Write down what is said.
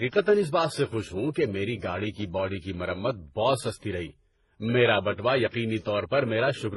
حقیقتاً اس بات سے خوش ہوں کہ میری گاڑی کی باڈی کی مرمت بہت سستی رہی؛ میرا بٹوا یقینی طور پر میرا